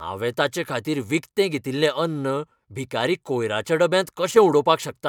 हांवें ताचेखातीर विकतें घेतिल्लें अन्न भिकारी कोयराच्या डब्यांत कशें उडोवपाक शकता?